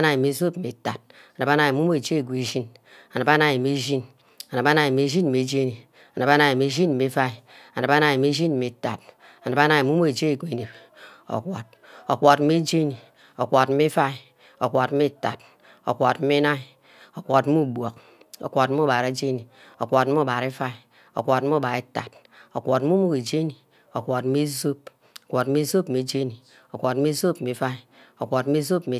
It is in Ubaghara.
anine mmeh zup mmeh itat, anip anine mmeh unugi zup mmeh jeni, anip anine mmeh shin, anip anine shin meh jeni, anip anine mmeh shin mmeh iuai, anip anine mmeh shin meh itat, anip anine mmeh umugo shin ge orgwad, orgwad meh jeni, orgwad meh iuai, orgwad meh itat, orgwad meh inine, orgwad meh ubuck, orgwad mmeh ubara jeni, orgwad mmeh ubara iuai, orgwad mmeh ubara itat, orgwad mmeh umugo jeni, orgwad mmeh zup, orgwad mmeh zup meh jeni, orgwad mmeh zup mmeh iuai, orgwad mmeh zup meh